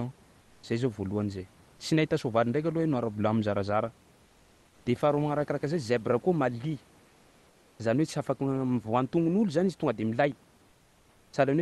zay zao voalohany zay, tsy nahita soavaly ndraiky aloha hoe noir blanc mizarazara. De faharoa magnarakaraka zay zebra ko malia zany hoe tsy afaka vao antognon'olo zany izy tonga de milay sahalan'ny